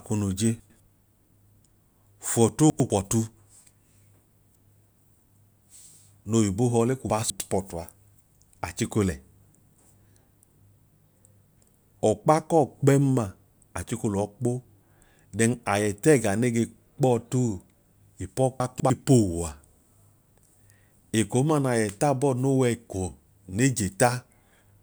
kunu je, foto okwọtu n'oiyibo họọ le ku passport a, achiko lẹ, ọkpa kọọ kpẹm ma achiko lọọ kpo then aiyẹ tẹẹga ne ge kpọọ ti pọkpak'ipowu a, eko'n ma nai yẹ taabọọ no wẹẹko ne je ta